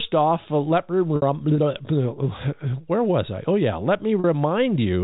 off, uh, let me, where was I? Oh, yeah. Let me remind you